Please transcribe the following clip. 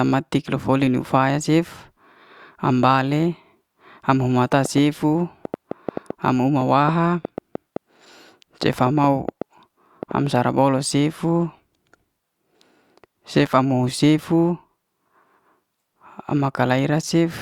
matik lo'foly ne faya cef am bale, am mutafa sifu am uma waha sefa mau am sara bol'loh sifu, sefa mo sifu am kalai'ra cef